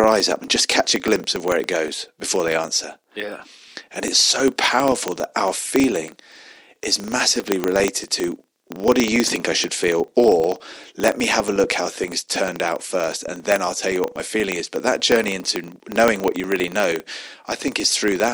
eyes up and just catch a glimpse of where it goes before they answer. Yeah. And it's so powerful that our feeling is massively related to what do you think I should feel? Or let me have a look how things turned out first, and then I'll tell you what my feeling is. But that journey into knowing what you really know, I think is through that.